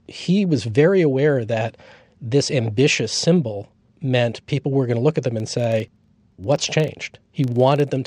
He was very aware that this ambitious symbol meant people were going to look at them and say, What's changed? He wanted them